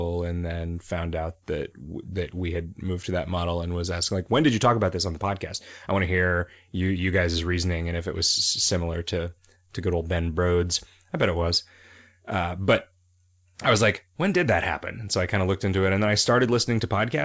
and then found out that that we had moved to that model and was asking like when did you talk about this on the podcast I want to hear you you guys' reasoning and if it was similar to to good old Ben Broads. I bet it was uh, but I was like, when did that happen? And so I kind of looked into it and then I started listening to podcasts